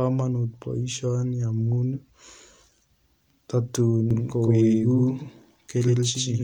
komonut boisioni amun tatun kowegu kelchin